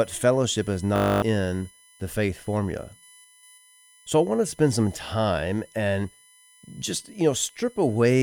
fellowship is not in the faith formula. So I want to spend some time and just, you know, strip away